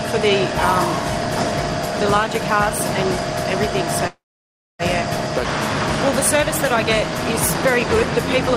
for the um, the larger cars and everything. So yeah. Well, the service that I get is very good. The people